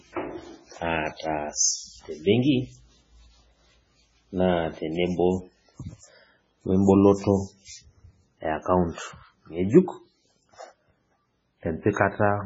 ataas tebenki, naa tenebo weboloto ekaunt ng'ejuk, empikata